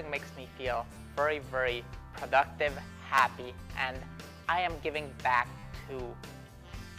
makes me feel very, very productive, happy, and I am giving back to